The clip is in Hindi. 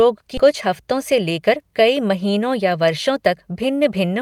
रोग की कुछ हफ्तों से लेकर कई महीनों या वर्षों तक भिन्न भिन्न